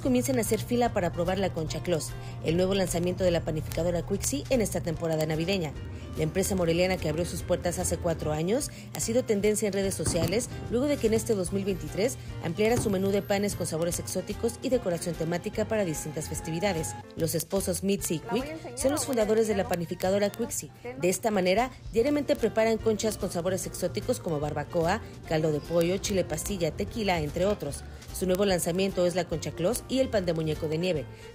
comienzan a hacer fila para probar la Concha Clos, el nuevo lanzamiento de la panificadora Quixi en esta temporada navideña. La empresa moreliana que abrió sus puertas hace cuatro años ha sido tendencia en redes sociales luego de que en este 2023 ampliara su menú de panes con sabores exóticos y decoración temática para distintas festividades. Los esposos Mitzi y Quick son los fundadores de la panificadora Quixi. De esta manera, diariamente preparan conchas con sabores exóticos como barbacoa, caldo de pollo, chile pastilla, tequila, entre otros su nuevo lanzamiento es la concha y el pan de muñeco de nieve,